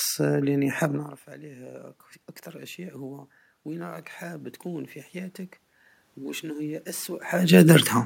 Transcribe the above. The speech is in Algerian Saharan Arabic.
الحاب نعرف عليه اكتر شيء الي هو وين راك حاب تكون في حياتك وشنو هي اسوء حاجة درتها